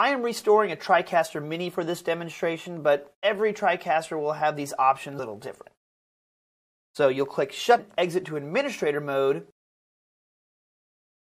I am restoring a TriCaster Mini for this demonstration but every TriCaster will have these options little different. So you'll click Shutdown and exit to administrator mode.